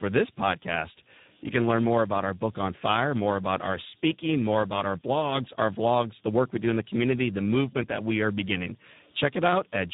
for this podcast. You can learn more about our book on fire, more about our speaking, more about our blogs, our vlogs, the work we do in the community, the movement that we are beginning. Check it out at